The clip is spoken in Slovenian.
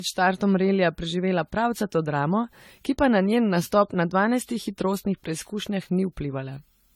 pred štartom relija preživela pravcato dramo, ki pa na njen nastop na dvanajstih hitrostnih preizkušnjah ni vplivala.